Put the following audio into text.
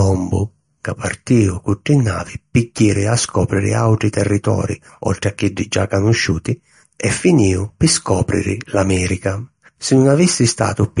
Colombu ca partìu cu tri navi pi jiri a scòpriri àutri territori oltri a chiddi già canusciuti e finìu pi scòpriri l’Amèrica. Si nun avissi statu